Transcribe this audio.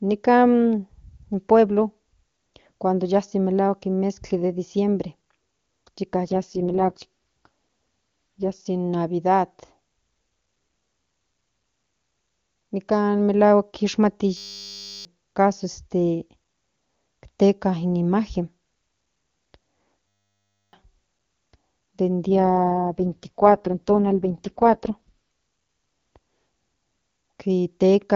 Nikan in pueblo cuando kasi in mezkli de diciembre aka yazi malhual yasi in navidad nikan melahuak kishmati yi teka in imagen den dia veinticuatro in tonal veinticuatro tikteka